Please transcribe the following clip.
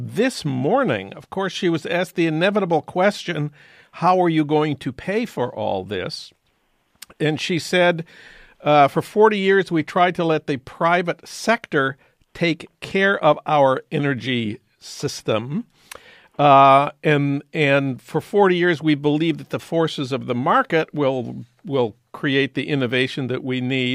this morning, of course, she was asked the inevitable question How are you going to pay for all this? And she said, uh, For 40 years, we tried to let the private sector take care of our energy system. Uh, and and for 40 years we believed that the forces of the market will will create the innovation that we need.